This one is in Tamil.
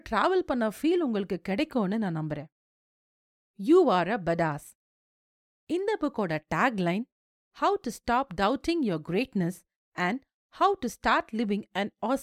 டிராவல் பண்ண ஃபீல் உங்களுக்கு கிடைக்கும்னு நான் நம்புறேன் யூ ஆர் அ படாஸ் இந்த புக்கோட line how to stop doubting your greatness and how to start living and